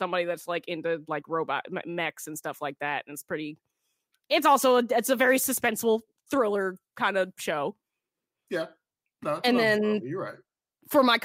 somebody that's like into like robot mechs and stuff like that, and it's pretty. It's also a, it's a very suspenseful thriller kind of show. Yeah. No, and then you're right. For my